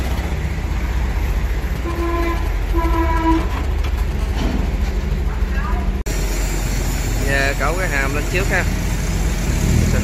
dạ, cẩu cái hàm lên trước ha sau